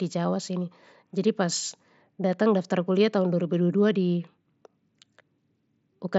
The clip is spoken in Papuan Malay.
di jawa sini, jadi pas datang daftar kuliah tahun dua ribu dua dua di,